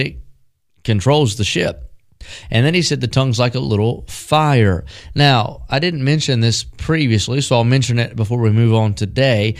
it controls the ship. And then he said the tongue's like a little fire. Now, I didn't mention this previously, so I'll mention it before we move on today.